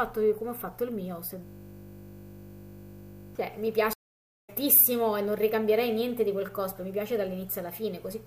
fatto, io, come ho fatto il mio, se cioè, mi piace moltissimo e non ricambierei niente di quel cosplay, mi piace dall'inizio alla fine, così